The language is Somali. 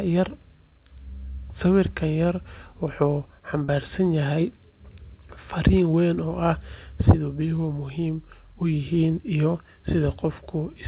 Sawirkan yar wuxuu xambaarsan yahay farriin weyn oo ah sida biyuhu muhiim u yihiin iyo sida qofku